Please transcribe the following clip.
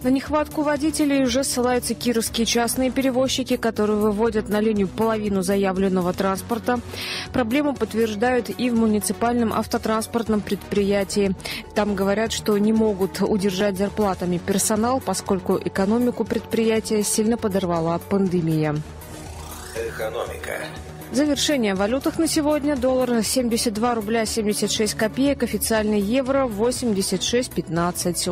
На нехватку водителей уже ссылаются кировские частные перевозчики, которые выводят на линию половину заявленного транспорта. Проблему подтверждают и в муниципальном автотранспортном предприятии. Там говорят, что не могут удержать зарплатами персонал, поскольку экономику предприятия сильно подорвала пандемия. Экономика. Завершение валютах на сегодня. Доллар 72 рубля 76 копеек. Официальный евро 86,15.